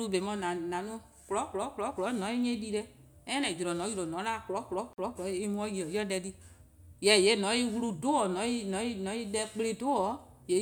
:eh 'beh :an no :klo, :klo, :klo 'de :an 'nyi-' dii-deh, any :zorn :mor :on 'yle :on 'de :klo, :klo, :klo en mu 'de :yi en 'ye deh di, jorwor: wlu 'dhu-dih, on se-ih kplen 'dhu-dih :yee'